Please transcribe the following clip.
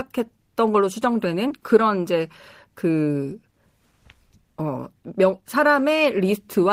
생각했던 걸로 추정되는 그런 이제 그 어, 명, 사람의 리스트와